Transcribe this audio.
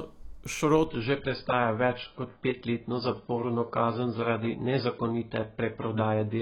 Šrot že prestaja več kot petletno zaporno kazen zaradi nezakonite preprodaje